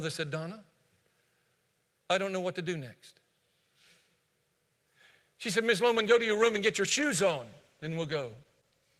said, Donna, I don't know what to do next. She said, Miss Loman, go to your room and get your shoes on, then we'll go.